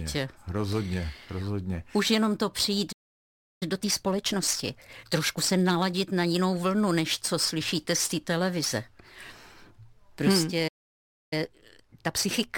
Určitě. Rozhodně, rozhodně. Už jenom to přijít do té společnosti, trošku se naladit na jinou vlnu, než co slyšíte z té televize. Prostě hmm. ta psychika,